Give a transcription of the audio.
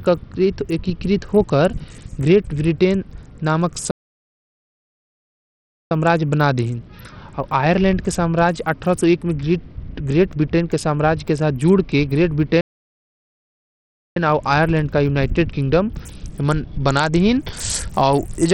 मिलके Great Britain बना देहीन। अट्ठारह सौ एक म आयरलैंड अउ ग्रेट ब्रिटेन ला मिलाके एमन यूनाइटेड किंगडम बना देहीन। यहा